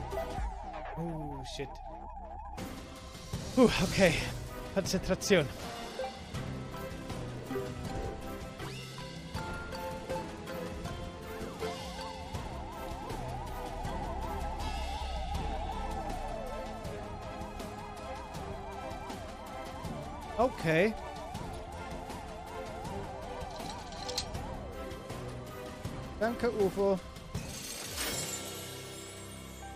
Oh, shit. Uh, okay. Konzentration. Okay. Danke, Ufo.